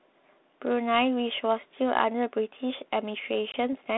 Brunei which was still under British administration then